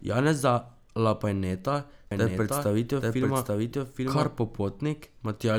Janeza Lapajneta ter predstavitev filma Karpopotnik Matjaža